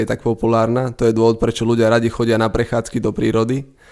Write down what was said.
je tak populárna, to je dôvod, prečo ľudia radi chodia na prechádzky do prírody, e,